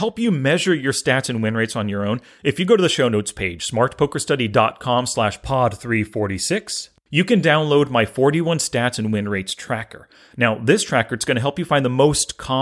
help you measure your stats and win rates on your own if you go to the show notes page smartpokerstudy.com slash pod 346 you can download my 41 stats and win rates tracker. Now, this tracker is going to help you find the most